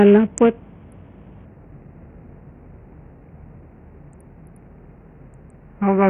lala pat axa